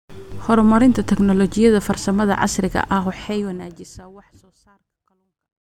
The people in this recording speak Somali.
Horumarinta Tignoolajiyada Farsamada casriga ahi waxay wanaajisaa wax soo saarka kalluunka.